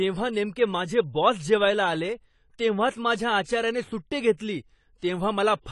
जेव्हा नेमके माझे बॉस जेवायला आले तेव्हाच माझ्या आचाऱ्याने सुट्टी घेतली तेव्हा मला